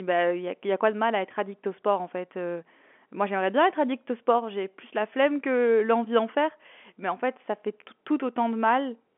bah, il y, a quoi de mal à être addict au sport en fait euh. Moi, j'aimerais bien être addict au sport. J'ai plus la flemme que l'envie d'en faire, mais en fait, ça fait tout autant de mal